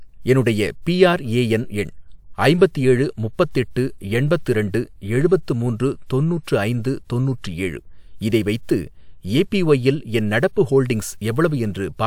என்னுடைய பிஆர்ஏஎன் எண் ஐம்பத்து ஏழு முப்பத்துதெட்டு எண்பத்து இரண்டு எழுபத்து மூன்று தொண்ணூற்று ஐந்து தொண்ணூற்று ஏழு, இதை வைத்து ஏபிஒய்யில் என் நடப்பு ஹோல்டிங்ஸ் எவ்வளவு என்று